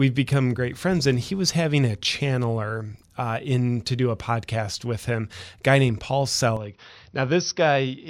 become great friends, and he was having a channeler uh, in to do a podcast with him, a guy named Paul Selig. Now, this guy,